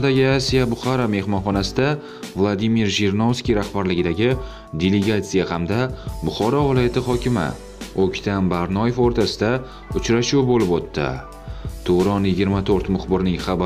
shahridagi Asiya Buxara mehmonxonasida Vladimir Jirinovskiy rahbarligidagi delegatsiya hamda Buxoro viloyati hokimi O'ktam Barnoyev o'rtasida uchrashuv bo'lib o'tdi. Turoni 24 muxbirining xabariga